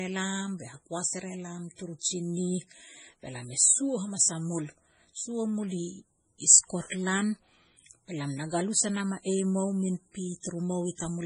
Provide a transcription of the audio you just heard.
e lam be hakuas e re lam turu tsinih, be lam e sua hamas a mul. Sua mul i-i Skotlan, be lam na galus e nam a eimou min pi turu mou i